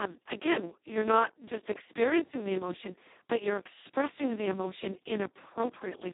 Um, again, you're not just experiencing the emotion, but you're expressing the emotion inappropriately